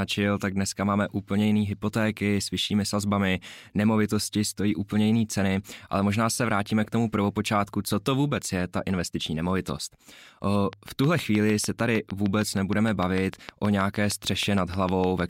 naznačil, tak dneska máme úplně jiné hypotéky s vyššími sazbami, nemovitosti stojí úplně jiné ceny, ale možná se vrátíme k tomu prvopočátku, co to vůbec je ta investiční nemovitost. Eh, v tuhle chvíli se tady vůbec nebudeme bavit o nějaké střeše nad hlavou, ve